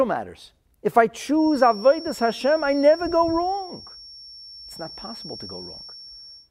matters. If I choose Avodas Hashem, I never go wrong. It's not possible to go wrong.